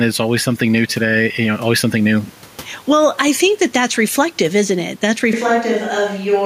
It's always something new today, you know, always something new. Well, I think that that's reflective, isn't it? That's reflective of your